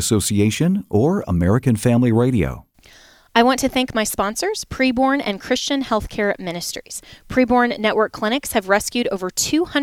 Association or American Family Radio. I want to thank my sponsors, Preborn and Christian Healthcare Ministries. Preborn Network clinics have rescued over